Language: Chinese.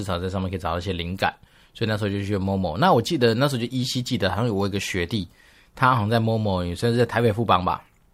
少在上面可以找到一些灵感。所以那时候就去 Momo 那我记得那时候就依稀记得，好像我有个学弟，他好像在摸摸，也算是在台北富邦吧。